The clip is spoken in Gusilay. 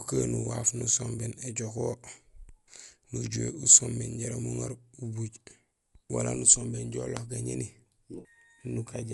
ukanul waaf nusombéén éjok wo; nujuhé usombéén jaraam uŋaar ubuuj wala nusombéén inja ulo gañéni nakajéén.